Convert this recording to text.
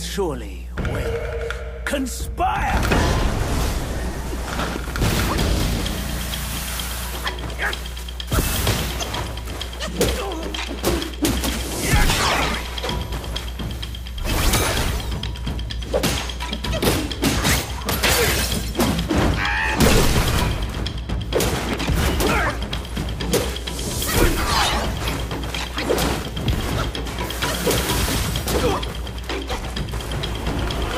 surely will conspire!